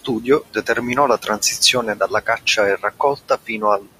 studio determinò la transizione dalla caccia e raccolta fino ad